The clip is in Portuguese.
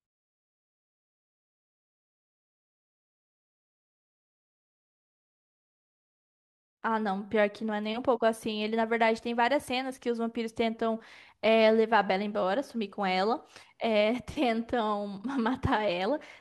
Ah, não, pior que não é nem um pouco assim. Ele, na verdade, tem várias cenas que os vampiros tentam é, levar a Bella embora, sumir com ela, é, tentam matar ela,